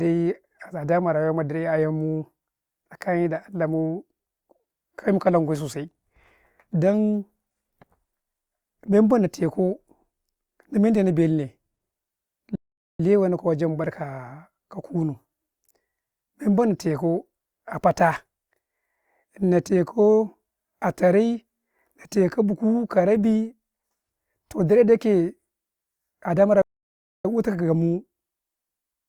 ﻿Dayye atsada ma rayuwa ma daryee tsakani da allah mu, kai mukalan ნ au sosai. Dan man bee na tankuu, ni mendee nnau belune, lewee nau kuwa wajen bakka ka kuunu, man may na taikauu a fataa, na teekau a terey, na teekau buhu karabii, toh dar 'yee kee, adamara uwata ka gamey mu,